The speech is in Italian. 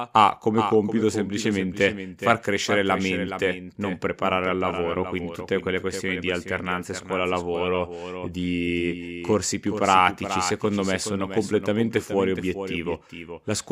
ha come compito semplicemente far crescere la mente, non preparare al lavoro, quindi tutte quelle questioni di alternanze scuola-lavoro, di corsi più pratici, secondo me sono completamente fuori obiettivo.